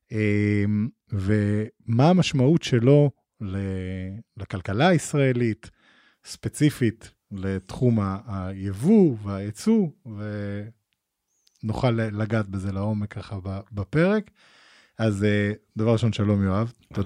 אמ, ומה המשמעות שלו לכלכלה הישראלית, ספציפית לתחום היבוא והייצוא, ונוכל לגעת בזה לעומק ככה בפרק. אז אה, דבר ראשון, שלום יואב, תודה